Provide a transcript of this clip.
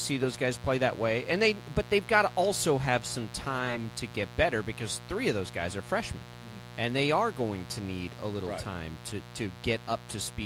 see those guys play that way, and they but they've got to also have some time to get better because three of those guys are freshmen, mm-hmm. and they are going to need a little right. time to to get up to speed